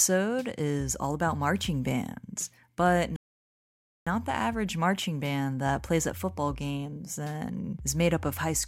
episode is all about marching bands, but not the average marching band that plays at football games and is made up of high school